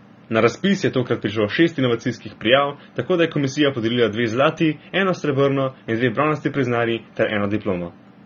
Na razpis je tokrat prišlo šest inovacijskih prijav, tako da je komisija podelila dve zlati, eno srebrno in dve bronasti priznanji ter eno diplomo.